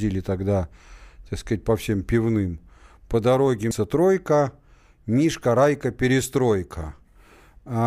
тогда, так сказать, по всем пивным. «По дороге мчится тройка», «Мишка, Райка, перестройка».